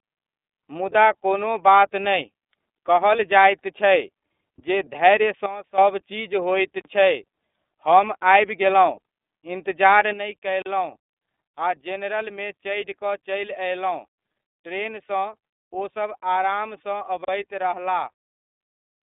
मुदा कोनो बात नहि, कहल जाइत छै जे धैर्यसँ सब चीज होइत छै, हम आबि गेलहुॅं, इन्तजार नहि कयलहुॅं आ जेनरल मे चढ़ि कऽ चलि अयलहुॅं ट्रेनसँ ,ओसब आरामसँ अबैत रहलाह।